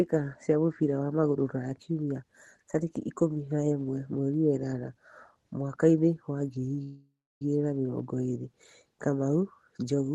cia mũbira wa magũrũ Ruraya Kiumia tarĩki ikũmi na ĩmwe mweri wenana mwakainĩ wa ngiri igĩrĩ na mĩrongo ĩrĩ: Kamau, Njogu,